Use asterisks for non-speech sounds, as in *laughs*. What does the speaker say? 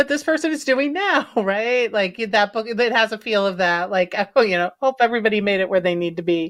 what this person is doing now, *laughs* right? Like eh, that book, it has a feel of that. Like, *laughs* oh, you know, hope everybody made it where they need to be.